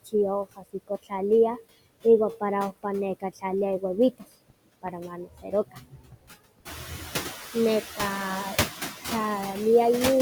nochi hojas ihkon ktlaliah iwa para ohpa ktlalia iwebitos, para manacerokah. Nekahtlalia inido